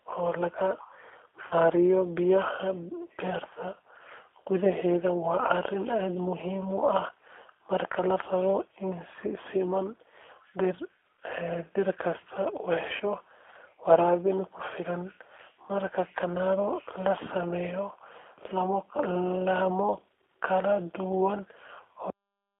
saaran